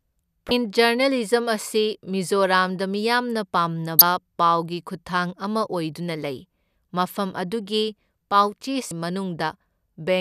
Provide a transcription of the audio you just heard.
print journalism ꯑꯁꯤ ꯃꯤꯖꯣꯔꯥꯝꯗ ꯃꯤꯌꯥꯝꯅ ꯄꯥꯝꯅꯕ ꯄꯥꯎꯒꯤ ꯈꯨꯠꯊꯥꯡ ꯑꯃ ꯑꯣꯏꯗꯨꯅ ꯂꯩ, ꯃꯐꯝ ꯑꯗꯨꯒꯤ ꯄꯥꯎ ꯆꯦꯁꯤꯡꯒꯤ ꯃꯅꯨꯡꯗ